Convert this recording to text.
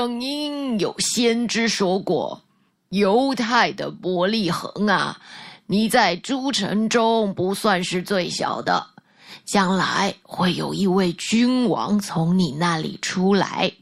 正因有先知说过，犹太的伯利恒啊，你在诸城中不算是最小的，将来会有一位君王从你那里出来。”